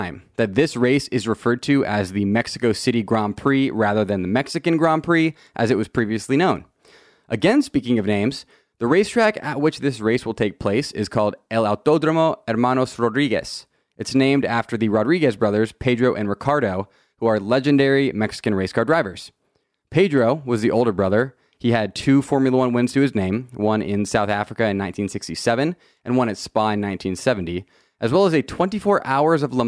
time that this race is referred to as the Mexico City Grand Prix rather than the Mexican Grand Prix as it was previously known. Again, speaking of names, the racetrack at which this race will take place is called El Autódromo Hermanos Rodriguez. It's named after the Rodriguez brothers, Pedro and Ricardo, who are legendary Mexican race car drivers. Pedro was the older brother. He had two Formula One wins to his name, one in South Africa in 1967 and one at Spa in 1970 as well as a 24 hours of Le